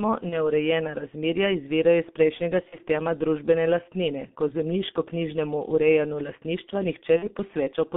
neurejena razmerja izvirajo iz prejšnjega sistema družbene lastnine, ko zemljiškoknjižnemu urejanju lastništva nihče ni posvečal